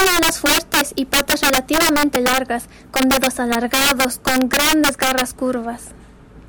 alas fuertes y patas relativamente largas, con dedos alargados con grandes garras curvas.